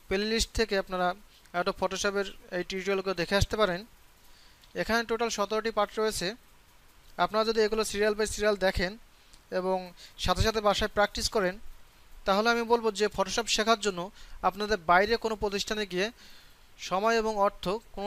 playlist থেকে আপনারা auto ফটোশপের এই টিউটোরিয়ালগুলো দেখে আসতে পারেন এখানে টোটাল সতেরোটি পার্ট রয়েছে আপনারা যদি এগুলো সিরিয়াল বাই সিরিয়াল দেখেন এবং সাথে সাথে বাসায় প্র্যাকটিস করেন তাহলে আমি বলবো যে ফটোশপ শেখার জন্য আপনাদের বাইরে কোনো প্রতিষ্ঠানে গিয়ে সময় এবং অর্থ